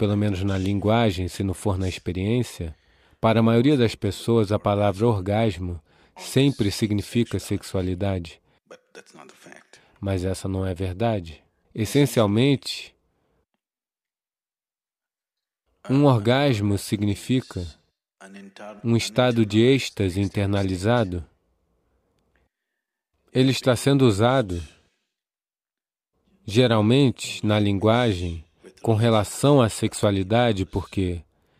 pelo menos na linguagem, se não for na experiência, para a maioria das pessoas a palavra orgasmo sempre significa sexualidade. Mas essa não é verdade. Essencialmente, um orgasmo significa um estado de êxtase internalizado. Ele está sendo usado geralmente na linguagem com relação à sexualidade, porque,